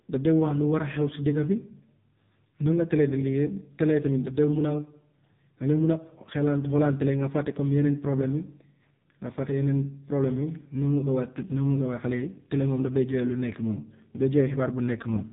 daf dee wax lu war a xew si dëkka bi, noonu la tele di liggéeyee. Tele tamit daf dee mun a, dangay mun a xeelaan nga xoolaan tele nga fàtte comme yeneen problèmes yi nga fàtte yeneen problèmes yi tele moom lépp day joxe lu nekk moom, day joxe xibaar bu nekk moom.